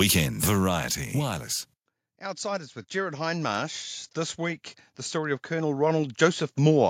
weekend variety. Wireless. Outsiders with Jared Hindmarsh. This week, the story of Colonel Ronald Joseph Moore